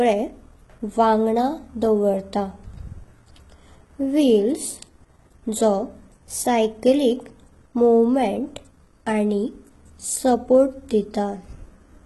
वंगडा धारता। व्हील्स, जो सायक्लिक मूवमेंट आणि सपोर्ट देता.